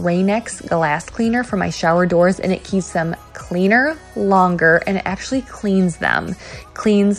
Rain-X glass cleaner for my shower doors and it keeps them cleaner, longer, and it actually cleans them. Cleans